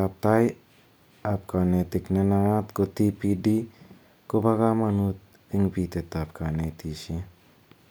ab tai ab kanetik ne naat ko TPD kobo kamanut eng bitet ab kanetishet